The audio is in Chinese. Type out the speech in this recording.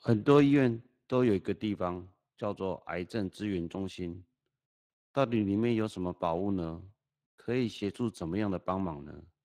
很多医院都有一个地方叫做癌症资源中心，到底里面有什么宝物呢？可以协助怎么样的帮忙呢？